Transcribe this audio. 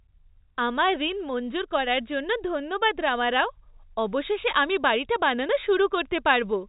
আমার ঋণ মঞ্জুর করার জন্য ধন্যবাদ রামারাও। অবশেষে আমি বাড়িটা বানানো শুরু করতে পারব।